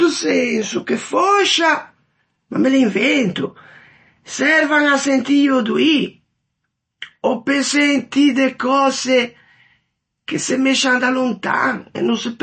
senso che fòscia, ma me l'invento, servan à sentî i ödoî, ò pe sentî de cöse che se mescian da lontan, e no se